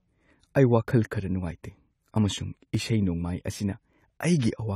ꯑꯩ ꯋꯥꯈꯜ ꯈꯔ ꯅꯨꯡꯉꯥꯏꯇꯦ ꯑꯃꯁꯨꯡ ꯏꯁꯩ-ꯅꯣꯡꯃꯥꯏ ꯑꯁꯤꯅ ꯑꯩꯒꯤ ꯑꯋꯥꯕ